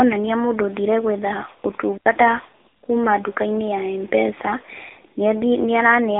ĩronania mũndũ ũthire gũetha ũtungata kuma nduka-inĩ ya M-PESA. Nĩaraneana